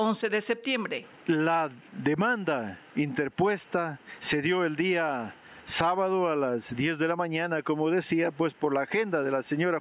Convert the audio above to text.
11 de septiembre. La demanda interpuesta se dio el día sábado a las 10 de la mañana, como decía, pues por la agenda de la señora